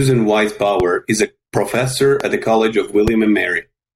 Wise Bauer is a professor at the College of William and Mary.